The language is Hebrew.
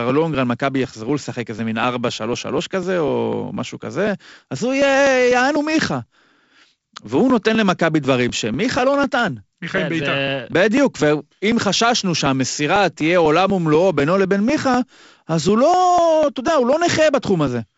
שבלונגרן מכבי יחזרו לשחק איזה מין 4-3-3 כזה, או משהו כזה, אז הוא יהיה, יענו מיכה. והוא נותן למכבי דברים שמיכה לא נתן. מיכה עם בעיטה. בדיוק, ואם חששנו שהמסירה תהיה עולם ומלואו בינו לבין מיכה, אז הוא לא, אתה יודע, הוא לא נכה בתחום הזה.